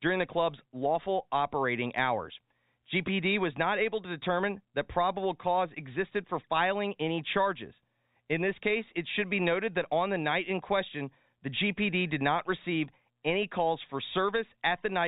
during the club's lawful operating hours. GPD was not able to determine that probable cause existed for filing any charges. In this case, it should be noted that on the night in question, the GPD did not receive any calls for service at the